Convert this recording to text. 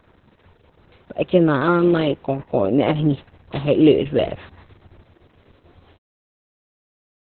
e kie náá’ kö je ‘ná’ re jñi, kö je ‘lóó’ re fⱥⱥ’ra, jää kiela’ e re